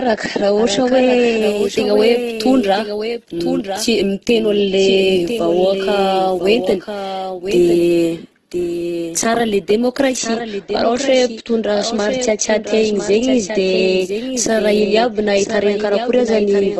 Arakaraka raha ohatra hoe tena hoe mpitondra mitegno anle vahoaka entiny de sara le demôkrasy fa raha ohatra hoe mpitondra somary tià tià tegny zegny izy, de sy rarahiny avy na itaraina